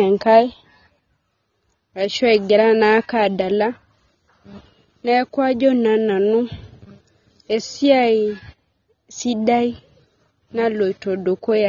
enkae ashu egira ake adala neakubajo na nanu esiai sidai naloito dukuya